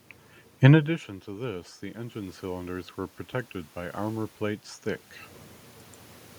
In addition to this, the engine cylinders were protected by armour plates thick.